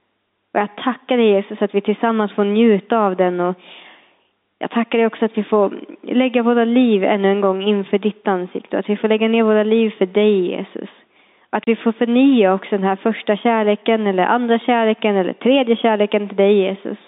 Och jag tackar dig Jesus att vi tillsammans får njuta av den. Och jag tackar dig också att vi får lägga våra liv ännu en gång inför ditt ansikte. Att vi får lägga ner våra liv för dig Jesus. Att vi får förnya också den här första kärleken, eller andra kärleken, eller tredje kärleken till dig Jesus.